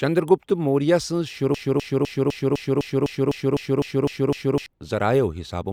چنٛدرٛگُپت مورِیہ سٕنٛز شُروٗعٲتی ذَرایعو حِسابہٕ